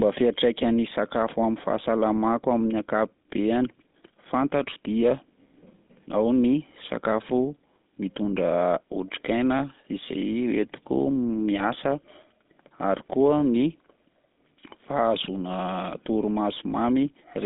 fetraikany ny sakafo aminy fahasalamako amin'ny ankapobeny fantatro dia ao ny sakafo mitondra otrik'aina izay hoentiko miasa ary ko ny hahazoana torimaso mamy